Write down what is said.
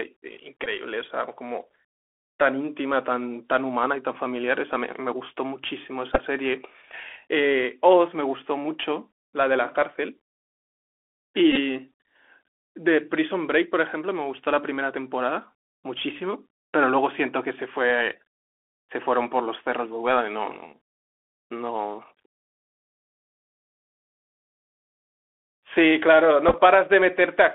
eh, increíble, o sea, como tan íntima, tan, tan humana y tan familiar. O sea, me, me gustó muchísimo esa serie. Eh, Oz me gustó mucho, la de la cárcel. Y de Prison Break, por ejemplo, me gustó la primera temporada muchísimo, pero luego siento que se fue, se fueron por los cerros de Úbeda y no, no, no. Sí, claro, no paras de meterte a